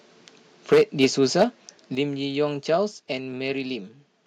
Fred De Souza Lim Yi Yong Charles and Mary Lim